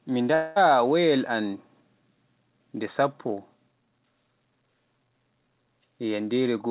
mi ndara waayawal an nde sappo e yanndere